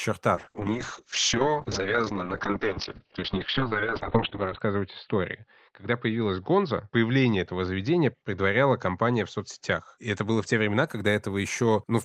черта. У них все завязано на контенте. То есть у них все завязано на том, чтобы рассказывать истории. Когда появилась Гонза, появление этого заведения предваряла компания в соцсетях. И это было в те времена, когда этого еще, ну, в